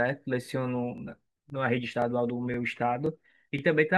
certo? Leciono na na rede estadual do meu estado e também